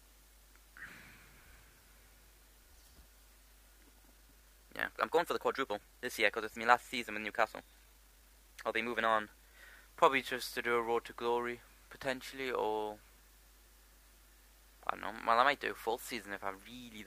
Yeah, I'm going for the quadruple this year because it's my last season with Newcastle. I'll be moving on probably just to do a Road to Glory potentially or I don't know, well I might do a full season if I'm really